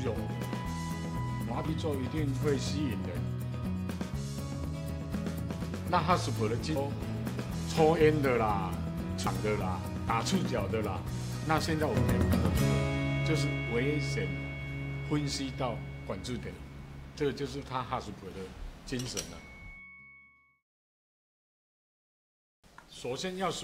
有拿一座一定会吸引人。那哈斯普的精说，抽烟的啦，吃榔的啦，打赤脚的啦，那现在我们没有，就是危险分析到管制点这个就是他哈斯普的精神了。首先要苏